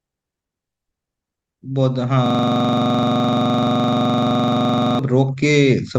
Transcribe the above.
बहुत हाँ सब रोक के सब